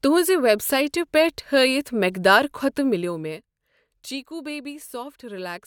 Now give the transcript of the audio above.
تُُہنٛزِ web سایٹہٕ پٮ۪ٹھ ہٲیِتھ مٮ۪قدار کھۄتہٕ مِلٮ۪و مےٚ چیٖٚکو بیبی سافٹ رِلیکس